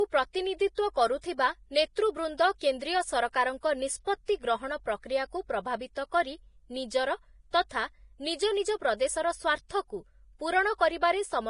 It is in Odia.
ପ୍ରତିନିଧିତ୍ୱ କରୁଥିବା ନେତୃବୃନ୍ଦ କେନ୍ଦ୍ରୀୟ ସରକାରଙ୍କ ନିଷ୍ପତ୍ତି ଗ୍ରହଣ ପ୍ରକ୍ରିୟାକୁ ପ୍ରଭାବିତ କରି ନିଜର ତଥା ନିଜ ନିଜ ପ୍ରଦେଶର ସ୍ୱାର୍ଥକୁ ପୂରଣ କରିବାରେ